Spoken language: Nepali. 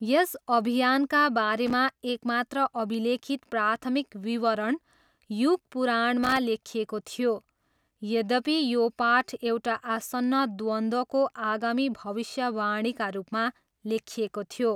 यस अभियानका बारेमा एकमात्र अभिलेखित प्राथमिक विवरण युग पुराणमा लेखिएको थियो। यद्यपि, यो पाठ एउटा आसन्न द्वन्द्वको आगामी भविष्यवाणीका रूपमा लेखिएको थियो।